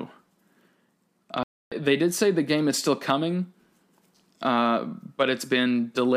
Uh, they, they did say the game is still coming, uh, but it's been